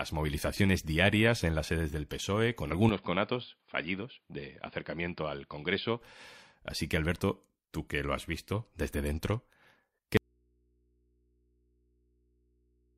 las movilizaciones diarias, en las sedes del PSOE, con algunos conatos fallidos de acercamiento al Congreso. Así que Alberto, tú que lo has visto desde dentro, ¿qué